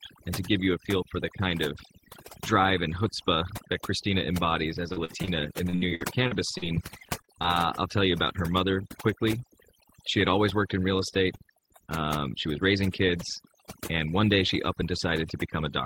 and to give you a feel for the kind of drive and chutzpah that Kristina embodies as a Latina in the New York cannabis scene. Uh, I'll tell you about her mother quickly, she had always worked in real estate. Um, she was raising kids, and one day she up and decided to become a